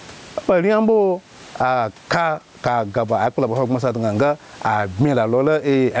owoba areŋha mbo aka kaga